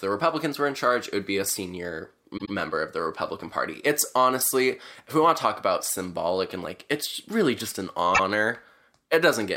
the Republicans were in charge, it would be a senior member of the Republican Party. It's honestly, if we want to talk about symbolic and like, it's really just an honor. It doesn't get